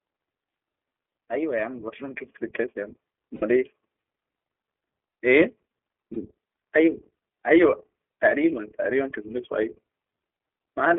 ايوه يا عم برشلونة كسبت الكاس يا عم امال ايه ايه ايوه ايوه تقريبا تقريبا كسبته ايوه ما